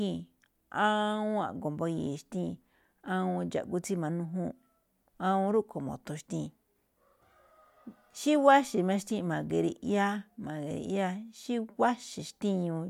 awoon a̱ꞌgo mbuye̱e̱ xtíin, awoon dxáꞌgú tsí majúwúúnꞌ awoon rúꞌkhue̱n mothon xtíin. xí wáxe̱ máꞌ xtíin ma̱ꞌga riꞌyáá xí wáxe̱ xtíñuu